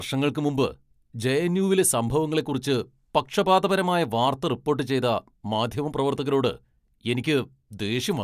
വർഷങ്ങൾക്ക് മുമ്പ് ജെ.എൻ.യു.വിലെ സംഭവങ്ങളെക്കുറിച്ച് പക്ഷപാതപരമായ വാർത്ത റിപ്പോർട്ട് ചെയ്ത മാധ്യമപ്രവർത്തകരോട് എനിക്ക് ദേഷ്യം